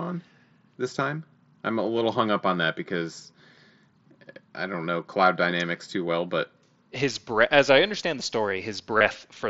on this time? I'm a little hung up on that because I don't know cloud dynamics too well, but his breath, as I understand the story, his breath for